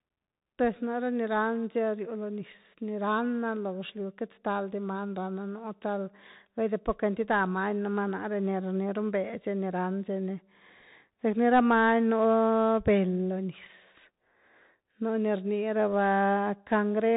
Per nare ni ran zya rui lo niz, ni rana lo gexlyw queity ztal di many rana nú tal, baide pack cantidá many núma naré ni run ve sia ni ran zya ni, deck ni ra many nú bel lo niz, nú ni rni raba cangrejo